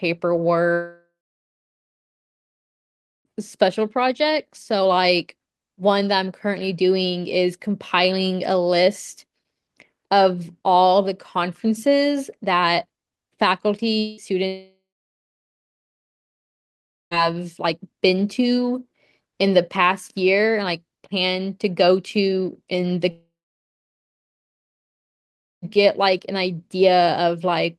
paperwork. special projects. So like one that I'm currently doing is compiling a list of all the conferences that faculty, students, have like been to in the past year and like plan to go to in the get like an idea of like